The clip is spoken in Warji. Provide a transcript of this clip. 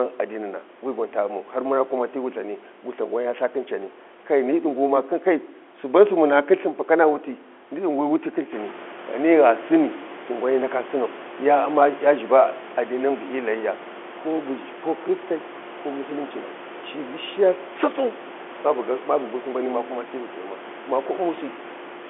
addinina wi gwa ta umman har muna kuma ti wulthani gwan ya ltha khin cani kai ni dungu ma kai suban subu muna khin lthin lthini Ghani gha sini lthin gwan yhi ndaka sinnau ya umma ya zhiba kristai ko muslincina ci ghishiya sussu ma bughusi ma kumiya ti wulthighuma maku ummu si